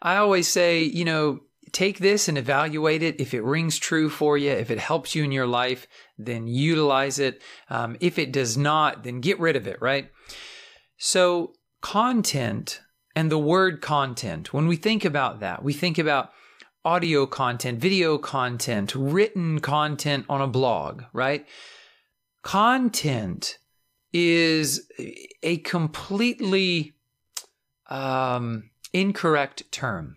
I always say, you know, take this and evaluate it. If it rings true for you, if it helps you in your life, then utilize it. Um, if it does not, then get rid of it, right? So, content and the word content, when we think about that, we think about audio content, video content, written content on a blog, right? Content is a completely um, incorrect term